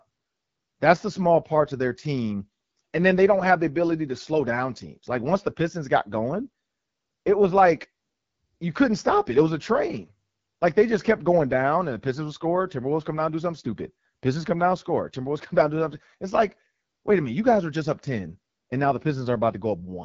That's the small parts of their team. And then they don't have the ability to slow down teams. Like once the Pistons got going, it was like you couldn't stop it. It was a train. Like they just kept going down, and the Pistons would score. Timberwolves come down, do something stupid. Pistons come down, score. Timberwolves come down, do something. It's like, wait a minute, you guys were just up ten, and now the Pistons are about to go up one,